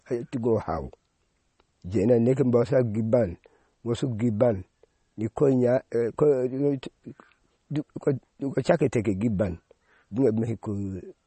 tuiŋo uhau jeena anekebɔɔ sha góó ibam iŋo shu góó iban ni kɔ nya kɔ caketeh ke góó iban ubiŋye shi ki